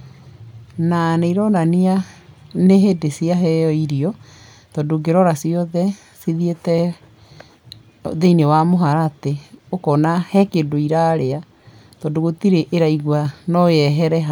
na nĩ ironania nĩ hĩndĩ cia heo irio, tondũ ũngĩrora ciothe cithiĩte, thĩiniĩ wa mũharatĩ, ũkona he kĩndũ irarĩa, tondũ gũtire ĩraigua noyehere